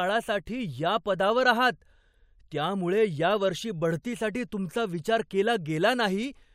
काळासाठी या पदावर आहात, त्यामुळे या वर्षी बढतीसाठी तुमचा विचार केला गेला नाही